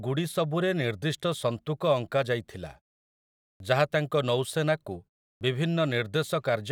ଗୁଡ଼ି ସବୁରେ ନିର୍ଦ୍ଦିଷ୍ଟ ସନ୍ତୁକ ଅଙ୍କା ଯାଇଥିଲା, ଯାହା ତାଙ୍କ ନୌସେନାକୁ ବିଭିନ୍ନ ନିର୍ଦ୍ଦେଶ